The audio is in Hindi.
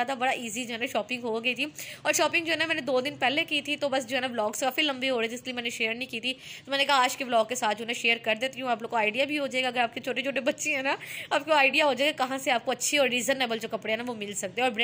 था बड़ा ईजी जो है ना शॉपिंग हो गई थी और शॉपिंग जो है ना मैंने दो दिन पहले की थी तो बस जो है ना ब्लॉग्स काफ़ी लंबे हो रहे थे इसलिए मैंने शेयर नहीं की थी तो मैंने कहा आज के ब्लॉग के साथ जो है शेयर कर देती हूँ आप लोग को आइडिया भी हो जाएगा अगर आपके छोटे छोटे बच्चे हैं ना आपको आइडिया हो जाएगा कहाँ से आपको अच्छी और रीज़न फैशनेबल जो कपड़े हैं ना वो मिल सकते हैं और